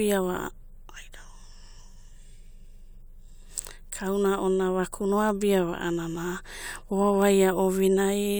oabiava kauna ona vakuna oabiava a'anana vovavaia ovinai